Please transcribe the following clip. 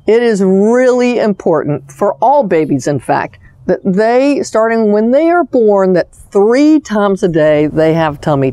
it is really important for all babies, in fact, that they, starting when they are born, that three times a day they have tummy